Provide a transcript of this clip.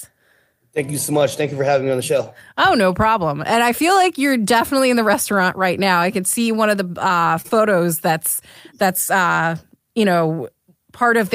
Thank you so much. Thank you for having me on the show. Oh, no problem. And I feel like you're definitely in the restaurant right now. I can see one of the uh, photos that's that's uh, you know part of